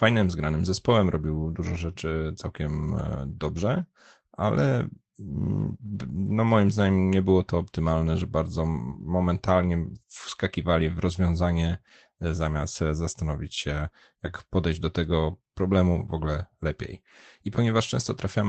fajnym, zgranym zespołem, robił dużo rzeczy całkiem e, dobrze, ale mm, no moim zdaniem nie było to optymalne, że bardzo momentalnie wskakiwali w rozwiązanie zamiast zastanowić się, jak podejść do tego problemu w ogóle lepiej. I ponieważ często trafiamy